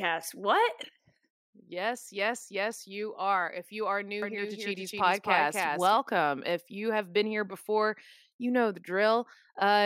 What? Yes, yes, yes, you are. If you are new here to Cheaties Podcast, welcome. If you have been here before, you know the drill. Uh,